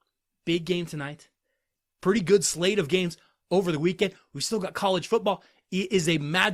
Big game tonight. Pretty good slate of games over the weekend. We still got college football. It is a magical,